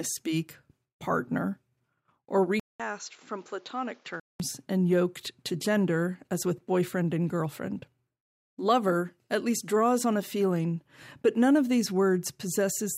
speak, partner, or recast from platonic terms and yoked to gender, as with boyfriend and girlfriend. Lover at least draws on a feeling, but none of these words possesses